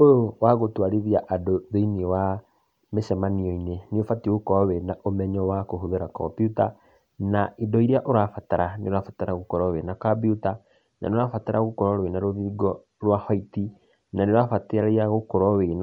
ũyũ wa gũtwarithia andũ thĩinĩ wa mĩcemanio-inĩ nĩ ũbatiĩ gũkorwo na ũmenyo wa kũhũthĩra kampyuta, na indo iria ũrabatara. Nĩ ũrabatara gũkorwo wĩna kampyuta, na nĩ ũrabatara gũkorwo na rũthingo rwa white, na nĩ ũrabatara gũkorwo